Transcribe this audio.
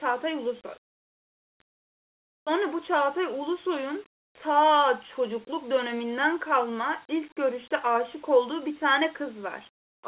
Çağatay Ulusoy. Sonra bu Çağatay Ulusoy'un ta çocukluk döneminden kalma ilk görüşte aşık olduğu bir tane kız var.